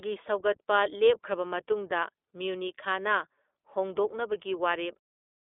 ꯁꯧꯒꯠꯄ ꯂꯦꯞꯈ꯭ꯔꯕ ꯃꯇꯨꯡꯗ ꯃ꯭ꯌꯨꯅꯤꯈꯅ ꯍꯣꯡꯗꯣꯛꯅꯕꯒꯤ ꯋꯥꯔꯦꯞ ꯑꯗꯨ